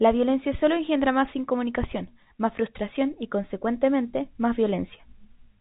la violencia sólo engendra más incomunicación, más frustración y, consecuentemente, más violencia.